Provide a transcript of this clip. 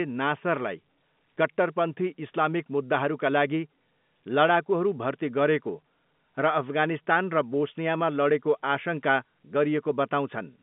नासरलाई कट्टरपन्थी इस्लामिक मुद्दाहरूका लागि लडाकुहरू भर्ती गरेको र अफगानिस्तान र बोस्नियामा लडेको आशङ्का गरिएको बताउँछन्।